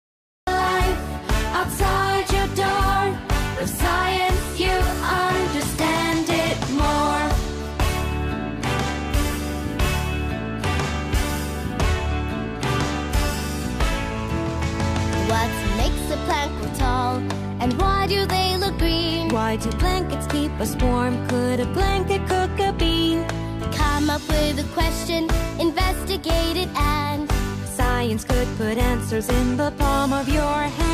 Why do blankets keep us warm? Could a blanket cook a bean? Come up with a question, investigate it and Science could put answers in the palm of your